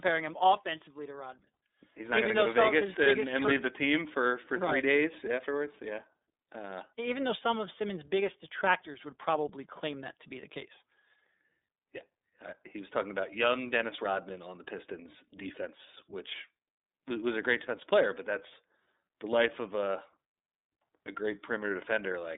comparing him offensively to Rodman. He's not going go to go Vegas and, and leave the team for, for right. three days afterwards. Yeah. Uh, Even though some of Simmons' biggest detractors would probably claim that to be the case. Yeah. Uh, he was talking about young Dennis Rodman on the Pistons defense, which was a great defensive player, but that's the life of a a great perimeter defender. Like